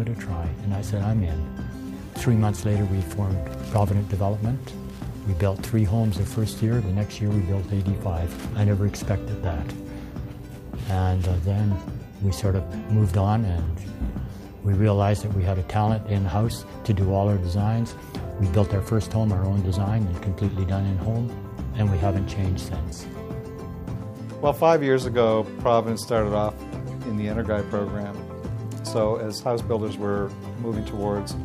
it a try. And I said, I'm in. Three months later, we formed Provident Development, we built three homes the first year. The next year we built 85. I never expected that. And uh, then we sort of moved on and we realized that we had a talent in-house to do all our designs. We built our first home, our own design, and completely done in home, and we haven't changed since. Well, five years ago, Providence started off in the EnerGuide program. So as house builders were moving towards